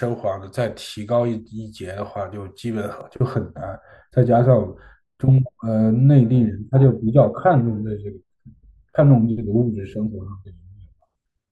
生活的再提高一一截的话，就基本就很难。再加上中呃内地人，他就比较看重这这个，看重这个物质生活上的一面，